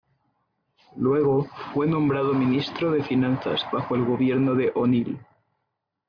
Luego fue nombrado ministro de Finanzas bajo el gobierno de O’Neill.